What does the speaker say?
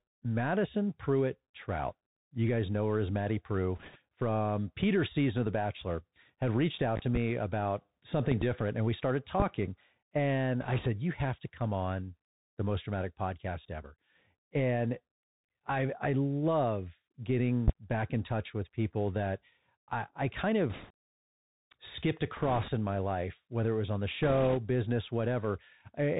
Madison Prewett Troutt, you guys know her as Maddie Prue from Peter's season of The Bachelor, had reached out to me about something different. And we started talking. And I said, You have to come on the most dramatic podcast ever. And I, I love getting back in touch with people that I, I kind of skipped across in my life, whether it was on the show, business, whatever, and